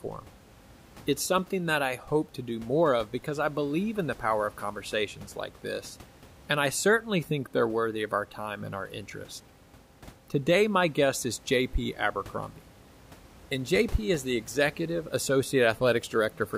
It's something that I hope to do more of because I believe in the power of conversations like this, and I certainly think they're worthy of our time and our interest. Today, my guest is JP Abercrumbie. And JP is the Executive Associate Athletics Director for